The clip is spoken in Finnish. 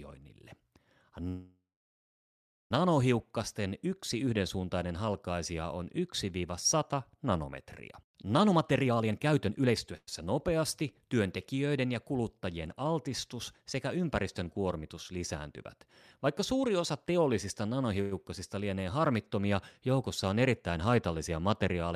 arvioinnille. Nanohiukkasten yksi yhdensuuntainen halkaisija on 1-100 nanometriä. Nanomateriaalien käytön yleistyessä nopeasti työntekijöiden ja kuluttajien altistus sekä ympäristön kuormitus lisääntyvät. Vaikka suuri osa teollisista nanohiukkasista lienee harmittomia, joukossa on erittäin haitallisia materiaaleja,